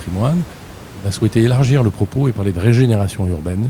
patrimoine, on a souhaité élargir le propos et parler de régénération urbaine,